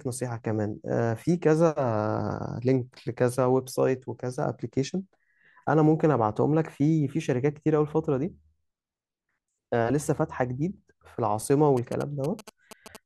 نصيحة كمان آه، في كذا آه، لينك لكذا ويب سايت وكذا ابلكيشن انا ممكن ابعتهم لك في في شركات كتير قوي الفترة دي آه، لسه فاتحة جديد في العاصمة والكلام دوت